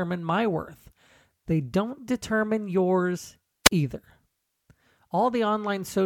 my worth. They don't determine yours either. All the online social